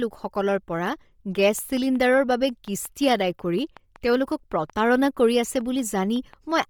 লোকসকলৰ পৰা গেছ চিলিণ্ডাৰৰ বাবে কিস্তি আদায় কৰি তেওঁলোকক প্ৰতাৰণা কৰি আছে বুলি জানি মই